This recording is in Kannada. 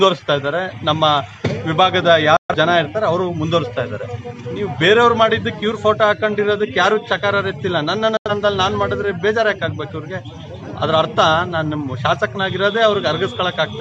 ಮುಂದುವರಿಸ್ತಾ ಇದ್ದಾರೆ ನಮ್ಮ ವಿಭಾಗದ ಯಾರು ಜನ ಇರ್ತಾರೆ ಅವರು ಮುಂದುವರಿಸ್ತಾ ಇದ್ದಾರೆ ನೀವು ಬೇರೆಯವ್ರು ಮಾಡಿದ್ದಕ್ಕೆ ಇವ್ರು ಫೋಟೋ ಹಾಕೊಂಡಿರೋದಕ್ಕೆ ಯಾರು ಚಕಾರ ಎತ್ತಿಲ್ಲ ನನ್ನ ಅನುದಾನದಲ್ಲಿ ನಾನು ಮಾಡಿದ್ರೆ ಬೇಜಾರು ಆಗ್ಬೇಕು ಇವ್ರಿಗೆ ಅದರ ಅರ್ಥ ನಾನು ನಮ್ಮ ಶಾಸಕನಾಗಿರೋದೇ ಅವ್ರಿಗೆ ಆಗ್ತಾ